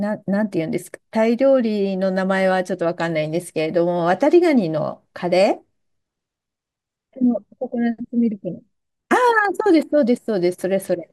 な、なんて言うんですか、タイ料理の名前はちょっとわかんないんですけれども、渡りガニのカレーあのココナッツミルクの。ああ、そうです、そうです、そうです、それそれ。